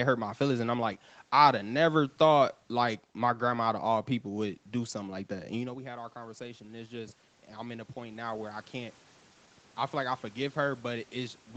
it hurt my feelings. And I'm like, I'd have never thought like my grandma out of all people would do something like that. And you know, we had our conversation. And it's just I'm in a point now where I can't I feel like I forgive her, but it's we